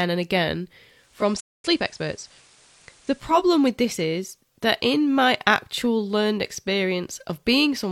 and again from sleep experts. The problem with this is that in my actual learned experience of being someone